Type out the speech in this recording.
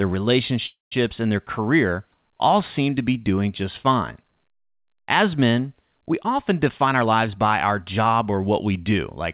their relationships, and their career all seem to be doing just fine. As men, we often define our lives by our job or what we do, like